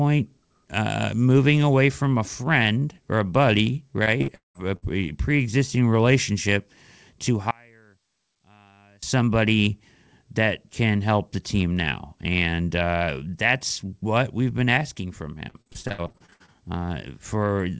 point, uh, moving away from a friend or a buddy, right, a pre-existing relationship, to hire uh, somebody that can help the team now. And uh, that's what we've been asking from him. So uh, for